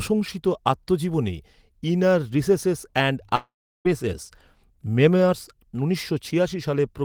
প্রশংসিত আত্মজীবনী, inner recesses and spaces, memoirs, উনিশশো ছিয়াশি সালে